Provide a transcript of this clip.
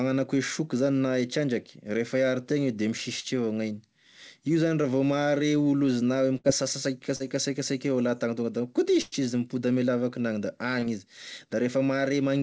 Magnano akoa e soky zany na e trandraky refa hiaro tena izy da misisitry evao gn'hainy io zany raha vao mahare olo izy na mikasasasaiky mikasaikasaiky evo latagny tonga da mikodisitry izy mipody ame lavakinagny da agny izy da refa mahare